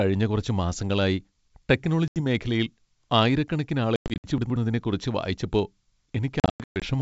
കഴിഞ്ഞ കുറച്ച് മാസങ്ങളായി ടെക്നോളജി മേഖലയിൽ ആയിരക്കണക്കിനാളെ പിരിച്ചുവിടുന്നതിനെക്കുറിച്ച് വായിച്ചപ്പോ എനിക്കാകെ വിഷമായി.